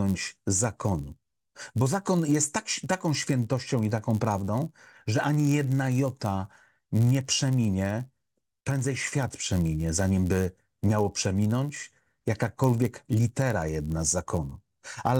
zakonu. Bo zakon jest tak, taką świętością i taką prawdą, że ani jedna jota nie przeminie prędzej świat przeminie, zanim by miało przeminąć jakakolwiek litera jedna z zakonu.